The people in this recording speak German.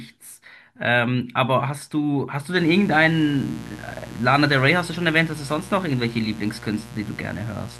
nichts. Ähm, aber hast du, hast du denn irgendeinen, äh, Lana Del Rey hast du schon erwähnt, hast du sonst noch irgendwelche Lieblingskünstler, die du gerne hörst?